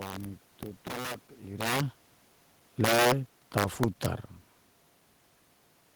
ni tutulak ira le tafutar